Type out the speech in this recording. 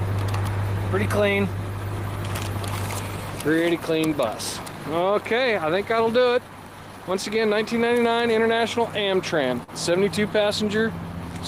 Pretty clean. Pretty clean bus. Okay, I think that'll do it. Once again, 1999 International Amtran, 72 passenger